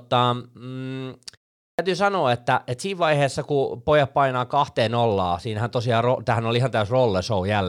tota, mm, täytyy sanoa, että, että siinä vaiheessa, kun poja painaa kahteen nollaa, siinähän tosiaan, tähän oli ihan täys rolle show jälleen